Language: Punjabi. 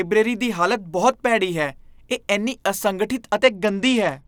ਲਾਇਬਰੇਰੀ ਦੀ ਹਾਲਤ ਬਹੁਤ ਭੈੜੀ ਹੈ, ਇਹ ਇੰਨੀ ਅਸੰਗਠਿਤ ਅਤੇ ਗੰਦੀ ਹੈ।